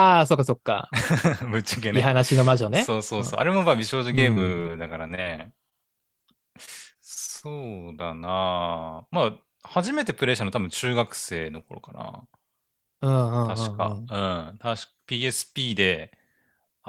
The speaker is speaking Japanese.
あ、そっかそっか。ぶっちゃけね。いい話の魔女ね。そうそうそう。うん、あれもまあ美少女ゲームだからね。うん、そうだなまあ、初めてプレイしたの多分中学生の頃かな。うんうんうんうん、確か。うん。確か PSP で